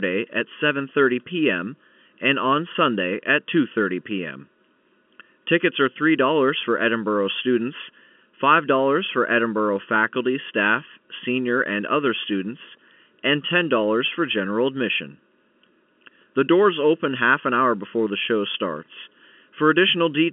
at 7:30 p.m. and on Sunday at 2:30 p.m. Tickets are $3 for Edinboro students, $5 for Edinboro faculty, staff, senior, and other students, and $10 for general admission. The doors open half an hour before the show starts. For additional